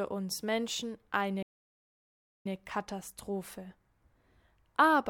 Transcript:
uns Menschen eine Katastrophe. Aber